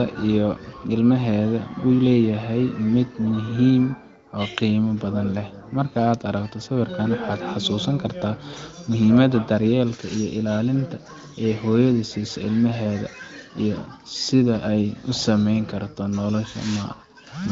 iyo ilmaheeda uu u yahay mid muhiim ah oo qiimo badan leh. Marka aad aragto sawirkan, waxaad xasuusan kartaa muhiimadda daryeelka iyo ilaalinta ee hooyada siiso ilmaheeda, iyo sida ay u saameyn karto noloshooda